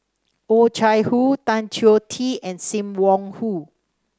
Oh Chai Hoo Tan Choh Tee and Sim Wong Hoo